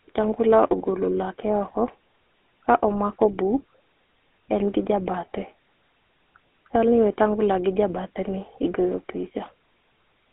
wetangula ogolo lake oko ka omako buk, en gi jabathe. Chalni wetangula gi ja bathe ni igoyo picha .